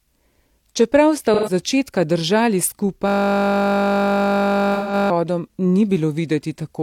Čeprav sta začetka držali skupaj, odhodom ni bilo videti tako.